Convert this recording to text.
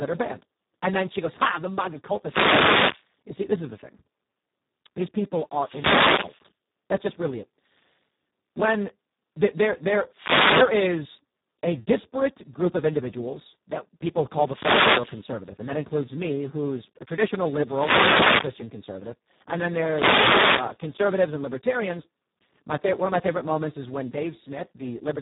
that are banned. And then she goes, Ha, the MAGA cultists are so mad. You see, this is the thing. These people are in a cult. That's just really it. When there, there, there is a disparate group of individuals that people call the far right or conservative. And that includes me, who's a traditional liberal and not a Christian conservative. And then there's uh, uh, conservatives and libertarians. My fa- one of my favorite moments is when Dave Smith, the